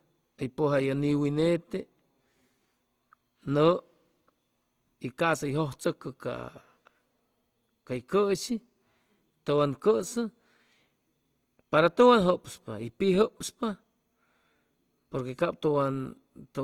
hʉy pʉjayʉ niwi nete nʉʉ y asa hʉy jʉjchʉcʉ ca cay cʉshi tʉwan cʉsʉ para tʉwn jʉpspa y pi jʉpspa porque cap tʉwan